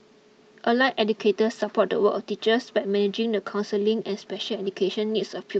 allied educators support the work of teachers by managing the counselling and special education needs of